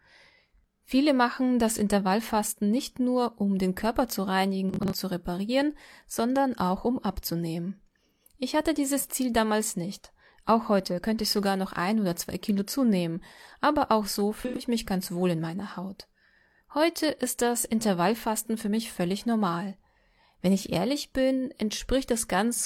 Viele machen das Intervallfasten nicht nur, um den Körper zu reinigen und zu reparieren, sondern auch um abzunehmen. Ich hatte dieses Ziel damals nicht. Auch heute könnte ich sogar noch ein oder zwei Kilo zunehmen, aber auch so fühle ich mich ganz wohl in meiner Haut. Heute ist das Intervallfasten für mich völlig normal. Wenn ich ehrlich bin, entspricht das ganz